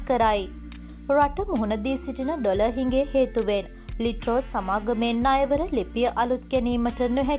කරයි. රට මුහුණදී සිටින ඩොලහිගේ හේතුවෙන් ලිට්‍රෝ සමාගමෙන් අයවර ලිපිය අලුත් ගැනීමට